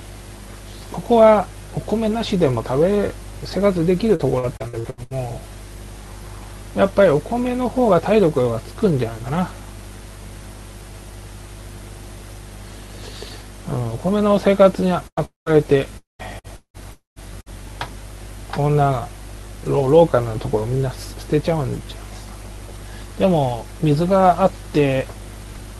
ここはお米なしでも食べ生活できるところだったんだけどもやっぱりお米の方が体力がつくんじゃないかな、うん、お米の生活に憧れてこんなローカルなところみんな捨てちゃうんじゃんでも水があって